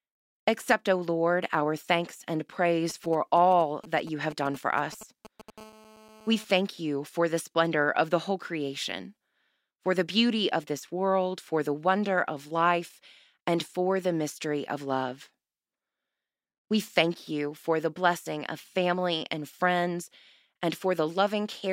Accept, O Lord, our thanks and praise for all that you have done for us. We thank you for the splendor of the whole creation, for the beauty of this world, for the wonder of life and for the mystery of love. We thank you for the blessing of family and friends and for the loving care